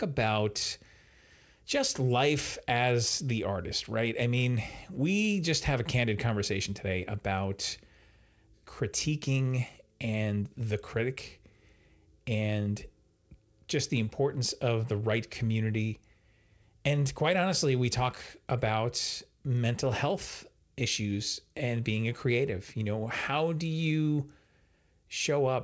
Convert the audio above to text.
about just life as the artist, right? I mean, we just have a candid conversation today about critiquing and the critic and just the importance of the right community. And quite honestly, we talk about mental health issues and being a creative. You know, how do you show up